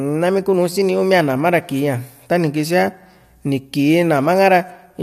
nami kunu sini ñuu mia nama ra kii´ña tani kisía ni ki nama ka ra